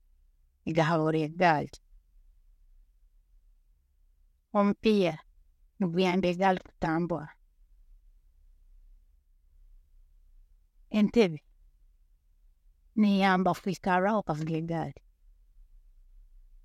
gaahabura egaari, omupiira niguyamba egaari kutambura, entebe neyamba kwiikarraho okavuga egaari,